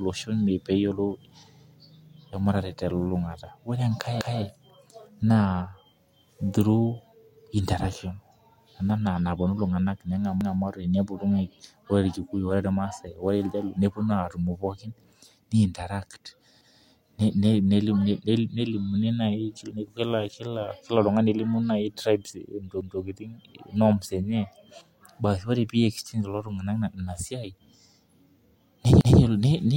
loshon pee eyiolou emuratare te lolong'ata. Ore enkae naa through interactions enaa na keupuoni itungana nenagamorotoi ore imasae oo irjaluo nepuonu atumo pookin pee eeii interact nelimuni naji kila oltung'ani nelimu naji tribes entokitin norms enye baas ore pee ii exchange iltung'ana ina siai